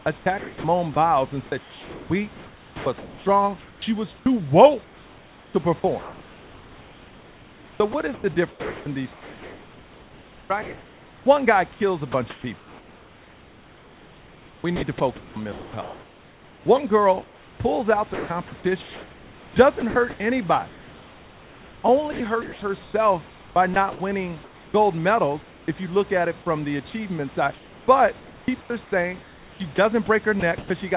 attacked Simone Biles and said she was weak, she wasn't strong, she was too woke to perform. So, what is the difference in these two cases? Right? One guy kills a bunch of people, we need to focus on mental health. One girl pulls out the competition, doesn't hurt anybody, only hurts herself by not winning gold medals if you look at it from the achievement side, but keeps her sane. She doesn't break her neck because she